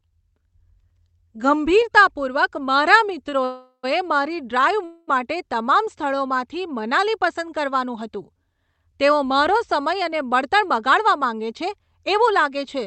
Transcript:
ગંભીરતાપૂર્વક, મારા મિત્રોએ મારી ડ્રાઈવ માટે તમામ સ્થળોમાંથી મનાલી પસંદ કરવાનું હતું? તેઓ મારો સમય અને બળતણ બગાડવા માંગે છે એવું લાગે છે!